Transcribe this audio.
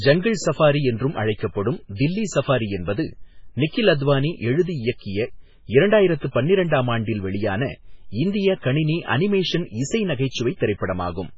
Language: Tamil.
ஜங்கிள் சஃபாரி என்றும் அழைக்கப்படும் தில்லி சஃபாரி என்பது நிகில் அத்வானி எழுதி இயக்கிய இரண்டாயிரத்து பன்னிரண்டாம் ஆண்டு வெளியான இந்திய கணினி அனிமேஷன் இசை நகைச்சுவைத் திரைப்படமாகும்.